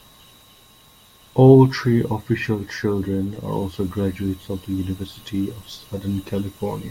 All three official children are also graduates of the University of Southern California.